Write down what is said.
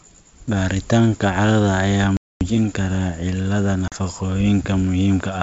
Baaritaanka carrada ayaa muujin kara cilladaha nafaqooyinka muhiimka